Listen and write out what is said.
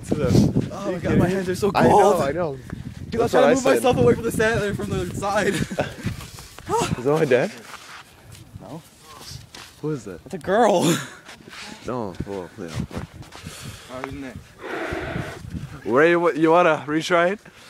into them. Oh my god, my hands are so cold. I know, I know. Dude, I'm trying to move myself away from the side. From the side. is that my dad? No. Who is that? It's a girl. No, well, yeah. Where You wanna retry it?